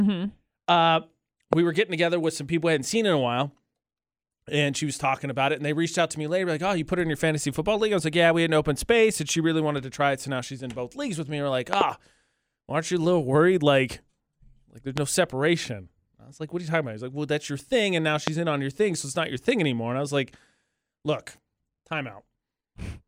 Mm-hmm. Uh, we were getting together with some people I hadn't seen in a while, and she was talking about it. And they reached out to me later, like, "Oh, you put her in your fantasy football league?" I was like, "Yeah, we had an open space, and she really wanted to try it, so now she's in both leagues with me." And we're like, "Ah, oh, aren't you a little worried? Like, like there's no separation." I was like, "What are you talking about?" He's like, "Well, that's your thing, and now she's in on your thing, so it's not your thing anymore." And I was like, "Look, timeout."